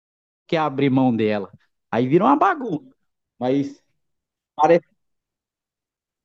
não quer abrir mão dela. Aí vira uma bagunça. Mas parece